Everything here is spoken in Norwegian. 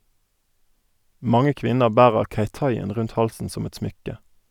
Mange kvinner bærer keitai-en rundt halsen som et smykke.